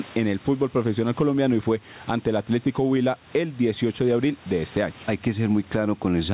en el fútbol profesional colombiano y fue ante el Atlético Huila el 18 de abril de este año. Hay que ser muy claro con esa